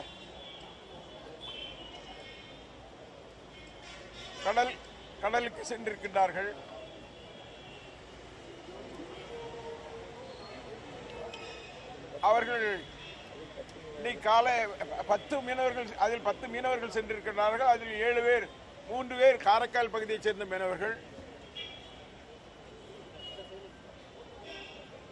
கடல் கடலுக்கு சென்றிருக்கின்றார்கள் அவர்கள் காலை பத்து மீனவர்கள் அதில் பத்து மீனவர்கள் சென்றிருக்கின்றார்கள் அதில் ஏழு பேர் மூன்று பேர் காரைக்கால் பகுதியைச் சேர்ந்த மீனவர்கள்